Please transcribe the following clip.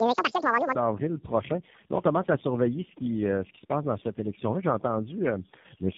des élections partielles qui vont avoir lieu au mois d'avril prochain. Là, on commence à surveiller euh, ce qui, se passe dans cette élection-là. J'ai entendu M.